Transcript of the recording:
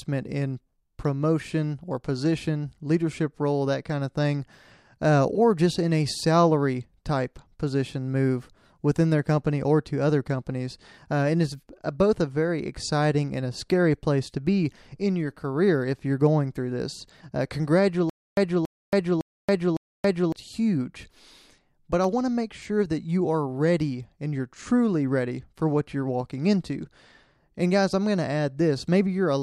in promotion or position, leadership role, that kind of thing, uh, or just in a salary type position move within their company or to other companies. Uh, and it's both a very exciting and a scary place to be in your career if you're going through this. Uh, congratulations That's huge. But I want to make sure that you are ready and you're truly ready for what you're walking into. And guys, I'm going to add this. Maybe you're a